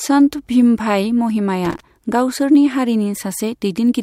सन्त भीम भाई महिमाया गावसोरनि हारिनि सासे दैदेनगिरिमोन।